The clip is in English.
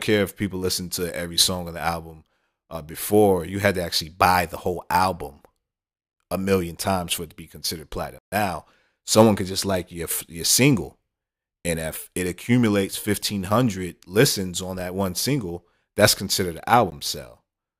care if people listen to every song on the album uh, before you had to actually buy the whole album a million times for it to be considered platinum now someone could just like your your single and if it accumulates 1500 listens on that one single that's considered an album sell